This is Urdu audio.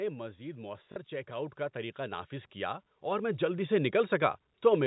مزید مؤثر چیک آؤٹ کا طریقہ نافذ کیا اور میں جلدی سے نکل سکا تو